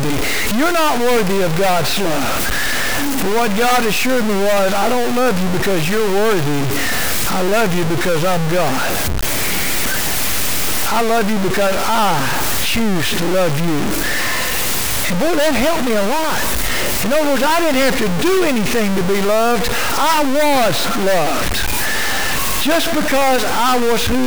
You're not worthy of God's love. But what God assured me was, I don't love you because you're worthy. I love you because I'm God. I love you because I choose to love you. And boy, that helped me a lot. In other words, I didn't have to do anything to be loved, I was loved. Just because I was who